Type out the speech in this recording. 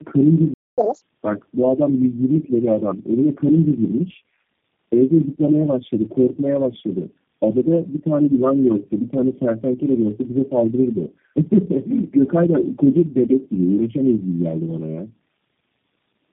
karınca girmiş. Bak bu adam 120 kilo bir adam. Evine karınca girmiş. Evde zıplamaya başladı, korkmaya başladı. Adada bir tane yılan görse, bir tane kertenkele görse bize saldırır bu. Gökay'la koca bir bebek gibi uğraşamayız gibi geldi bana ya.